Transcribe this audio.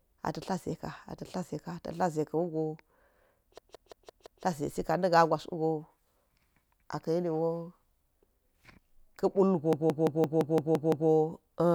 a ta̱ tatl zu ka a ta̱ tatl ze ka ta̱ tatl ze ka̱ wu go ta̱ tatl ze si ka na̱ ga gwas wugo a ka̱ ye ni wo ka ɓul go